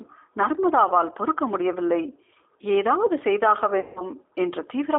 நர்மதாவால் பொறுக்க முடியவில்லை ஏதாவது செய்தாக வேண்டும் என்ற தீவிரமான